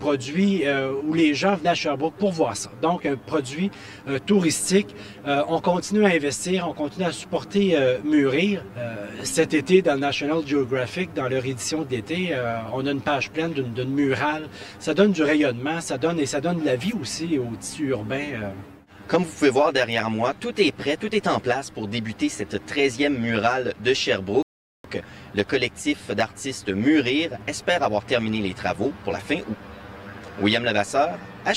produit où les gens venaient à Sherbrooke pour voir ça. Donc, un produit touristique. on continue à investir, on continue à supporter Mûrir. cet été, dans National Geographic, dans leur édition d'été, euh, on a une page pleine d'une murale. Ça donne du rayonnement, ça donne et ça donne de la vie aussi au tissu urbain. Euh. Comme vous pouvez voir derrière moi, tout est prêt, tout est en place pour débuter cette 13e murale de Sherbrooke. Le collectif d'artistes Murir espère avoir terminé les travaux pour la fin août. William Levasseur, à